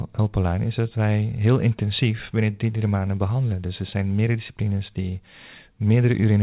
Helpline is dat wij heel intensief binnen die drie maanden behandelen. Dus er zijn meerdere disciplines die meerdere uren in